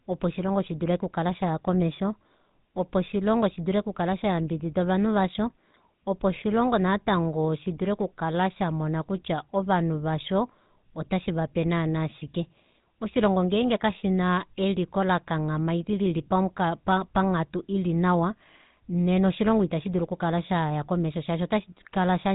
opo oshilongo shetu shidule oku kala shaya komesho opo oshilongo shidule oku kala shayambidida ovanhu vasho opo oshilongo natango shikale shamona kutya ovanhu vasho ota shivape naana shike oshilongo ngeenge kashina eliko lakanghama ile lili panghatu ili nawa nena oshilongo ita shidulu ku kala shaya komesho shaashi ota shikala shaa